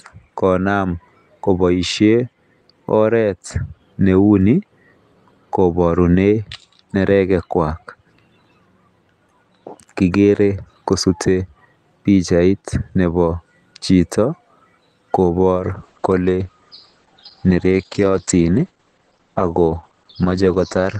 konam kobaishen oret neuni kobarunen nereket Kwak igere kisute bichait Nebo Chito kobar Kole merekyotinbakomache kotar